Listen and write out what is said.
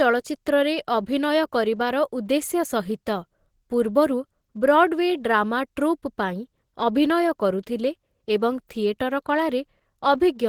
ଚଳଚ୍ଚିତ୍ରରେ ଅଭିନୟ କରିବାର ଉଦ୍ଦେଶ୍ୟ ସହିତ, ପୂର୍ବରୁ ବ୍ରଡୱେ ଡ୍ରାମା ଟ୍ରୁପ୍ ପାଇଁ ଅଭିନୟ କରୁଥିଲେ ଏବଂ ଥିଏଟର କଳାରେ ଅଭିଜ୍ଞତା